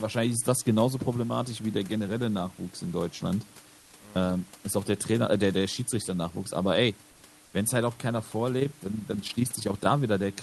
wahrscheinlich ist das genauso problematisch wie der generelle Nachwuchs in Deutschland. Mhm. Ähm, ist auch der Trainer, äh, der, der Schiedsrichter-Nachwuchs. Aber ey, wenn es halt auch keiner vorlebt, dann, dann schließt sich auch da wieder der